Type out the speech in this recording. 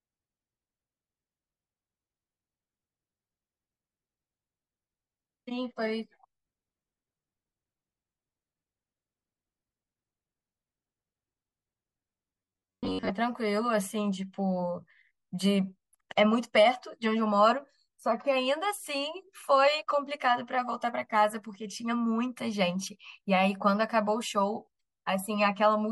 Sim, foi Sim, foi tranquilo, assim, tipo, de é muito perto de onde eu moro, só que ainda assim foi complicado para voltar para casa porque tinha muita gente. E aí quando acabou o show, assim, aquela